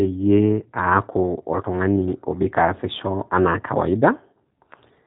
peyie aaku oltang'ani obik aasisho ana kawaida,